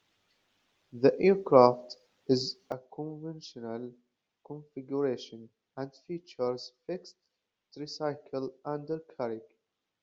The aircraft is of conventional configuration and features fixed tricycle undercarriage.